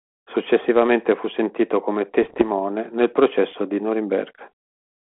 Successivamente fu sentito come testimone nel processo di Norimberga.